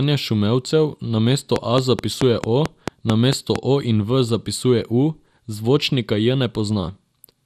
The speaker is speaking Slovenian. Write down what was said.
šumevcev, namesto a zapisuje o, namesto o in v zapisuje u, zvočnika j ne pozna ...